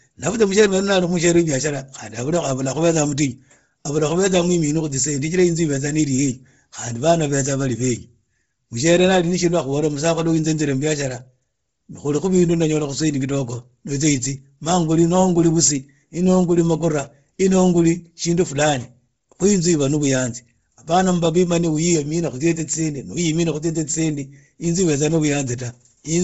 na vutwsa mushiere wenne na ali mushiere we biashara khandi abula khubetsa mutinyu, abula khubetsa mwiminu khu tsisendi chijira inzu ibeza iri yenu khandi bana babetsa bali benu mshiere na ali ne shindu akhubola musakhulu inze nzile mu biashara ne nyola khu tsisendi kidogo netsyo yitsi ma nguli anoho nguli vutsi inoho nguli makhura inoho nguli tsindu fulani khu inzu iba no buyanzi apana mmba bemani mundu yemina khu tysye na undi khu tsyetsye tsendi inzu ibeza no buyanzi ta. Inzu